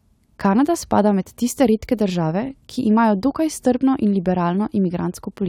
Kanada spada med tiste redke države, ki imajo dokaj strpno in liberalno imigrantsko